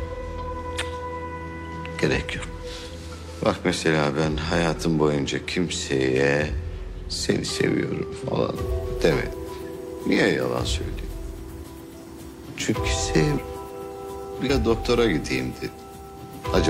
Gerek yok. Bak mesela ben hayatım boyunca kimseye seni seviyorum falan demedim. Niye yalan söyleyeyim? Çünkü sevmiyorum. Bir kere doktora gideyim dedi.